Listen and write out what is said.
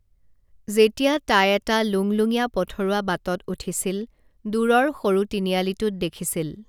যেতিয়া তাই এটা লুংলুঙীয়া পথৰুৱা বাটত উঠিছিল দূৰৰ সৰু তিনিআলিটোত দেখিছিল